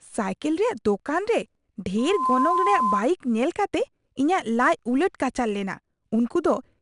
Cycle ᱨᱮᱭᱟᱜ ᱫᱳᱠᱟᱱ ᱨᱮ ᱰᱷᱮᱨ ᱜᱚᱱᱚᱝ ᱨᱮᱭᱟᱜ ᱵᱟᱭᱤᱠ ᱧᱮᱞ ᱠᱟᱛᱮ ᱤᱧᱟᱹᱜ ᱞᱟᱡᱽ ᱩᱞᱟᱹᱴ ᱠᱟᱪᱷᱟᱲ ᱞᱮᱱᱟ ᱾ ᱩᱱᱠᱩ ᱫᱚ